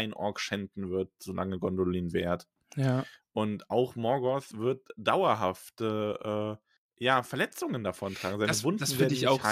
Ork schänden wird, solange Gondolin währt. Ja. Und auch Morgoth wird dauerhaft äh, ja, Verletzungen davontragen. Seine das, Wunden das finde ich auch